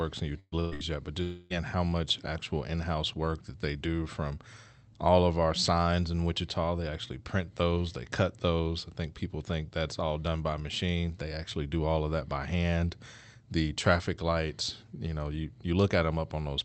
works and utilities yet, but just seeing how much actual in house work that they do from all of our signs in Wichita, they actually print those, they cut those. I think people think that's all done by machine. They actually do all of that by hand. The traffic lights, you know, you, you look at them up on those